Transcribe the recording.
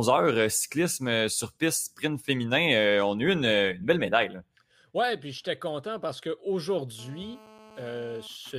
h cyclisme sur piste, sprint féminin, on a eu une, belle médaille. Ouais, puis j'étais content parce qu'aujourd'hui, ce